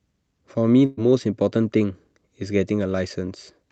for me the most important thing is getting A license